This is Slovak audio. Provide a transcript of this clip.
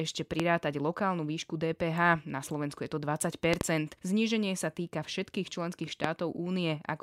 ešte prirátať lokálnu výšku DPH, na Slovensku je to 20 Zníženie sa týka všetkých členských štátov únie, ako